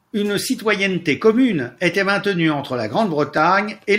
Une citoyenneté commune était maintenue entre la Grande-Bretagne et